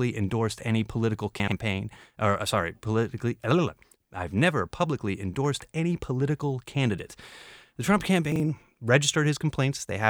endorsed any political campaign, or uh, sorry, politically, I've never publicly endorsed any political candidate. The Trump campaign registered his complaints. They